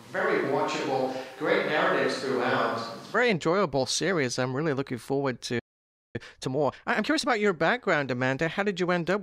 very watchable, great narratives throughout. It's a very enjoyable series. I'm really looking forward to to more. I, am curious about your background, Amanda. How did you end up